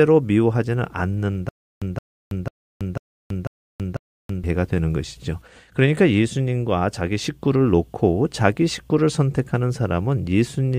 미워하지는 않는다 이해가 되는 것이죠. 그러니까 예수님과 자기 식구를 놓고 자기 식구를 선택하는 사람은 예수님의